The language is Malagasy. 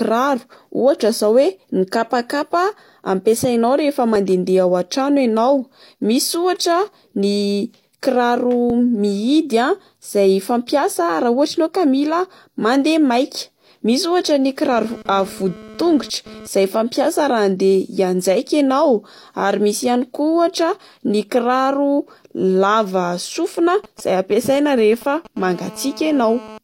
kiraro ohatra zao oe ny kapakapa ampesainao rehefa mandende ao antrano ianao, misy ohatra ny kiraro mihidy a izay fampiasa raha ohatra ianao ka mila mande maika. Misy ohatra ny kiraro avo vody tongotra izay fampiasaina raha ande hianjaika enao, ary misy ihany koa ohatra ny kiraro lava sofina izay ampesaina rehefa mangatsika enao.